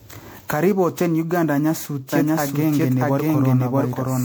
Karipoten Uganda nyosutyet agenge nepo coronavirus